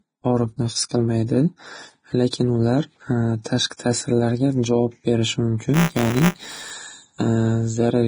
og'riqni his qilmaydi. Lekin ular tashqi ta'sirlarga javob berishi mumkin. Ya'ni, zarar